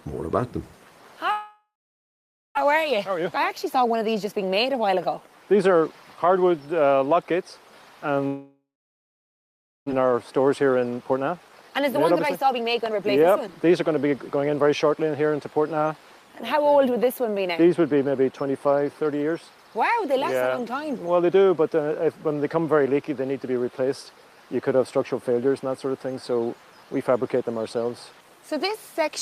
more about them. Hi, How are you? How are you? I actually saw one of these just being made a while ago. These are hardwood uh, lock gates, and in our stores here in Portna. And is the one obviously. that I saw being made going to replace yep. this one? These are going to be going in very shortly in here into Portna. And how old would this one be now? These would be maybe 25, 30 years. Wow, they last yeah. a long time. Well, they do, but uh, if, when they come very leaky, they need to be replaced. You could have structural failures and that sort of thing, so we fabricate them ourselves. So this section